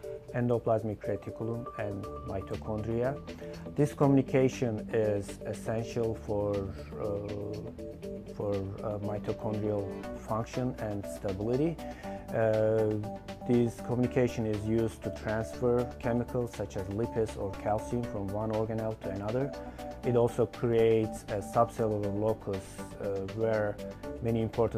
endoplasmic reticulum and mitochondria. This communication is essential for, uh, for uh, mitochondrial function and stability. Uh, this communication is used to transfer chemicals such as lipids or calcium from one organelle to another. It also creates a subcellular locus uh, where many important